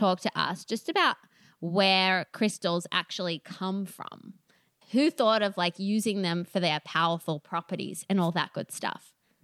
talk to us just about where crystals actually come from? Who thought of like using them for their powerful properties and all that good stuff?